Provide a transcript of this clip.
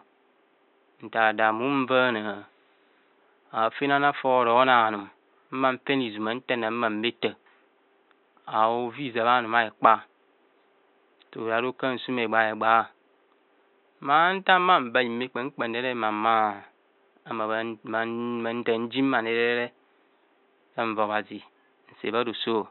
bheta dat mu nvana afenana fora bhona anum mman fene izuma ntana mma bheta hahoviza bha numa hekpa sora rukor asum egbaho egba ma nta ma ba hime kpamkpamne mma ma ama bhanta nji manirere sanva obhazi nse bharoso